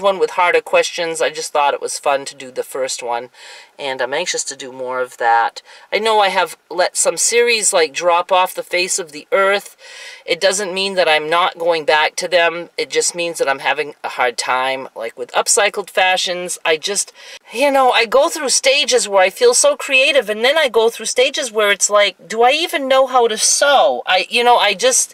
one with harder questions. I just thought it was fun to do the first one, and I'm anxious to do more of that. I know I have let some series like drop off the face of the earth. It doesn't mean that I'm not going back to them. It just means that I'm having a hard time, like with upcycled fashions. I just, you know, I go through stages where I feel so creative, and then I go through stages where it's like, do I even know how to sew? I, you know, I just...